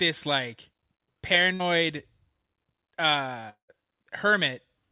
this like paranoid uh hermit